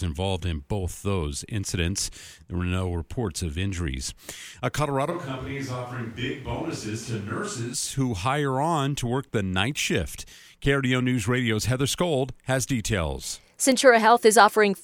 involved in both those incidents. There were no reports of injuries. A Colorado company is offering big bonuses to nurses who hire on to work the night shift. KRDO News Radio's Heather Scold has details. Centura Health is offering